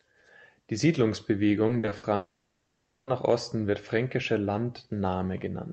Die Siedlungsbewegung der Franken nach Osten wird Fränkische Landnahme genannt.